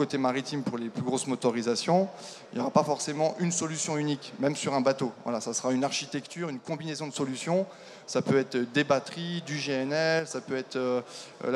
côté maritime pour les plus grosses motorisations, il n'y aura pas forcément une solution unique, même sur un bateau. Voilà, ça sera une architecture, une combinaison de solutions. Ça peut être des batteries, du GNL, ça peut être la